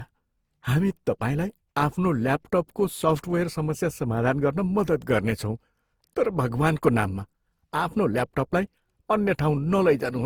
हामी तपाईँलाई आफ्नो ल्यापटपको सफ्टवेयर समस्या समाधान गर्न मद्दत गर्नेछौँ तर भगवान्को नाममा, आफ्नो ल्यापटपलाई अन्य ठाउँ नलैजानुहोस्